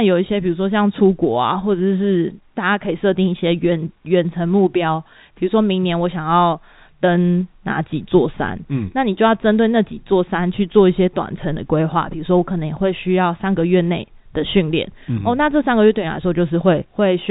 有一些，比如说像出国啊，或者是大家可以设定一些远远程目标，比如说明年我想要。登哪几座山？嗯，那你就要针对那几座山去做一些短程的规划。比如说，我可能也会需要三个月内的训练。哦，那这三个月对你来说就是会会需